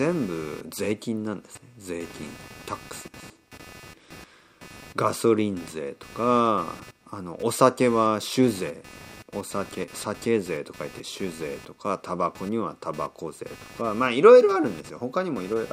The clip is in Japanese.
全部税金なんですね税金タックスですガソリン税とかあのお酒は酒税お酒酒税と書いて酒税とかタバコにはタバコ税とかまあいろいろあるんですよ他にもいろいろ